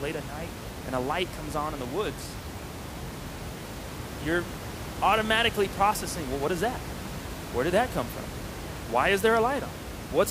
late at night and a light comes on in the woods, you're automatically processing well, what is that? Where did that come from? Why is there a light on? What's